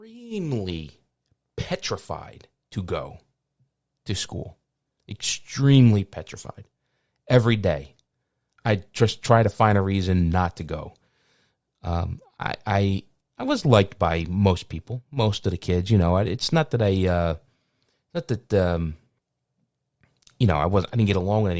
extremely petrified to go to school. Extremely petrified every day. I just try to find a reason not to go. Um, I, I, I was liked by most people, most of the kids. You know, it's not that I, uh, not that, um, you know, I was I didn't get along with